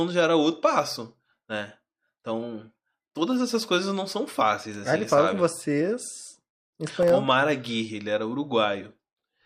já era outro passo, né? Então, todas essas coisas não são fáceis, ah, assim, ele fala com vocês em espanhol. Omar Aguirre, ele era uruguaio.